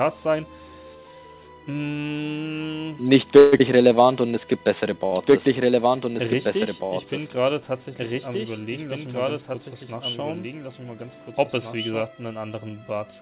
Cast sein. Hm. Nicht wirklich relevant und es gibt bessere Boards. Richtig. Ich bin gerade tatsächlich am überlegen. Lass mich mal ganz kurz was nachschauen. Ob es, wie gesagt, einen anderen Barts